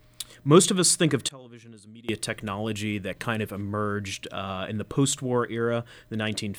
most of us think of television as a media technology that kind of emerged uh, in the post war era, the